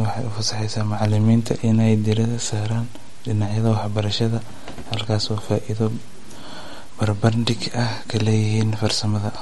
waxay u fasaxaysaa macallimiinta inay diiradda saaraan dhinacyada waxbarashada halkaasoo ay faa'iido barbardhig ah ka leeyihiin farsamada.